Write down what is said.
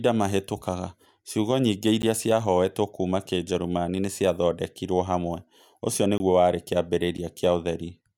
mahetũkaga, ciugo nyingĩ iria ciahoetwo kuuma Kĩnjeruĩmani nĩ ciathondekirũo hamwe. Ũcio nĩguo warĩ kĩambĩrĩria kĩa ũtheri.